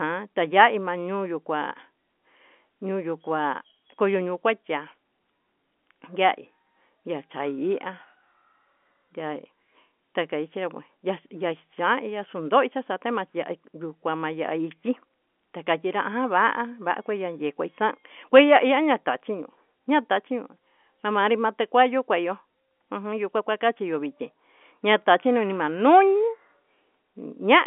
ña'a tayeye mangu kuá nuyuu kua kono no'o kuá ya'á yaí ya'a chaiá ya'a taka'a chenguó ya'í yachan yachondojiá chatemanjiá nduu kua'a maya'á ikii, takachinrá va'a va'a kanuu xan kue ña'a iha takachí ño'o nataxhión tamaye kuatekayu kuayo'ó ujun na'a kua kachi yo'ó vité natachi kunima nuñii,